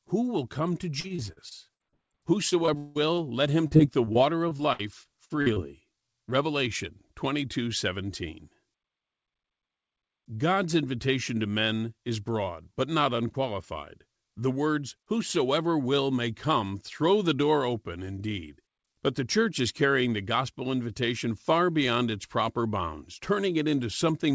Who will come to Jesus? Whosoever will, let him take the water of life freely. Revelation 22:17. God's invitation to men is broad, but not unqualified. The words whosoever will may come throw the door open indeed. But the church is carrying the gospel invitation far beyond its proper bounds, turning it into something